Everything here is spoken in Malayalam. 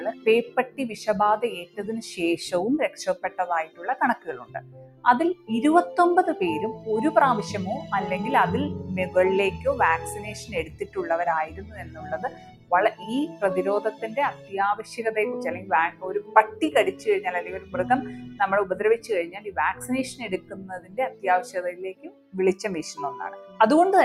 പേപ്പട്ടി വിഷബാധ ഏറ്റതിനു ശേഷവും രക്ഷപ്പെട്ടതായിട്ടുള്ള കണക്കുകളുണ്ട് അതിൽ ഇരുപത്തൊമ്പത് പേരും ഒരു പ്രാവശ്യമോ അല്ലെങ്കിൽ അതിൽ മുകളിലേക്കോ വാക്സിനേഷൻ എടുത്തിട്ടുള്ളവരായിരുന്നു എന്നുള്ളത് വള ഈ പ്രതിരോധത്തിൻ്റെ അത്യാവശ്യകതയെക്കുറിച്ച് അല്ലെങ്കിൽ ഒരു പട്ടി കടിച്ചു കഴിഞ്ഞാൽ അല്ലെങ്കിൽ ഒരു മൃഗം നമ്മളെ ഉപദ്രവിച്ചു കഴിഞ്ഞാൽ ഈ വാക്സിനേഷൻ എടുക്കുന്നതിൻ്റെ അത്യാവശ്യതയിലേക്ക് വിളിച്ചം വീശുന്ന ഒന്നാണ് അതുകൊണ്ട്